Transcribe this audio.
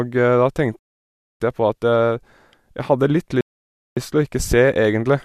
da tenkte jeg på at jeg jeg hadde litt lyst til å ikke se, egentlig.